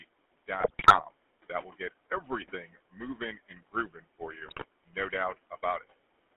dot com. That will get everything moving and grooving for you, no doubt about it.